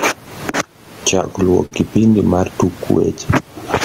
chak luo kipindi mar tuk weche